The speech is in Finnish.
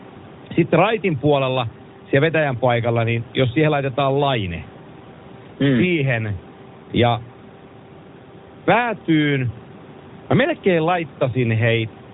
sitten raitin puolella, siellä vetäjän paikalla, niin jos siihen laitetaan laine mm. siihen ja päätyyn, mä melkein laittasin hei